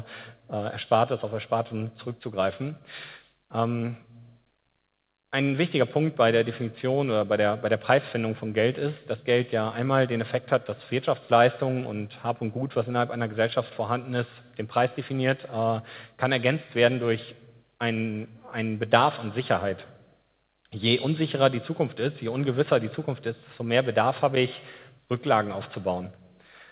äh, Erspartes auf Erspartem zurückzugreifen? Ähm, ein wichtiger Punkt bei der Definition oder bei der, bei der Preisfindung von Geld ist, dass Geld ja einmal den Effekt hat, dass Wirtschaftsleistung und Hab und Gut, was innerhalb einer Gesellschaft vorhanden ist, den Preis definiert, äh, kann ergänzt werden durch einen, einen Bedarf an Sicherheit. Je unsicherer die Zukunft ist, je ungewisser die Zukunft ist, desto mehr Bedarf habe ich, Rücklagen aufzubauen.